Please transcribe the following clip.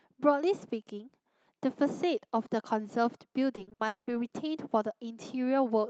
broadly speaking the facade of the conserved building must be retained while interior works